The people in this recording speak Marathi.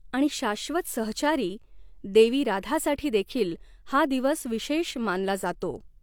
आणि शाश्वत सहचारी, देवी राधासाठी देखील हा दिवस विशेष मानला जातो.